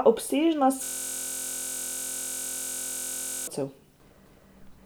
obsežna iglavcev.